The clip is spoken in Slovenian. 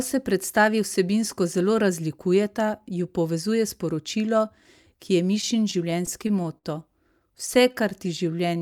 se predstavi vsebinsko zelo razlikujeta, ju povezuje sporočilo, ki je Mišin življenjski moto: "Vse, kar ti življenje